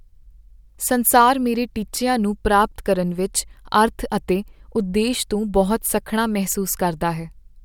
ਸੰਸਾਰ ਮੇਰੇ ਟੀਚਿਆਂ ਨੂੰ ਪ੍ਰਾਪਤ ਕਰਨ ਵਿੱਚ ਅਰਥ ਅਤੇ ਉਦੇਸ਼ ਤੋਂ ਬਹੁਤ ਸੱਖਣਾ ਮਹਿਸੂਸ ਕਰਦਾ ਹੈ।